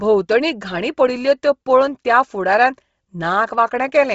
भोंवतणी घाणी पडिल्ल्यो त्यो पळोवन त्या फुडाऱ्यान नाक वांकडें केलें.